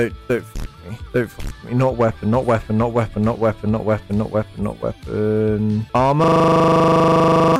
don't, don't don't fuck me. Not weapon, not weapon, not weapon, not weapon, not weapon, not weapon, not weapon. Armor?